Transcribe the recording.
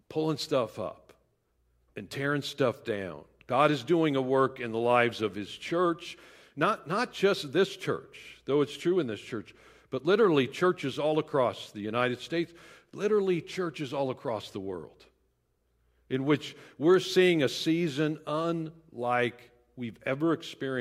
pulling stuff up and tearing stuff down. God is doing a work in the lives of His church, not, not just this church, though it's true in this church, but literally churches all across the United States, literally churches all across the world, in which we're seeing a season unlike we've ever experienced